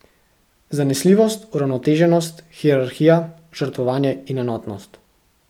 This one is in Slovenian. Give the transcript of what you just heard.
Zanesljivost, uravnoteženost, hierarhija, žrtvovanje in enotnost.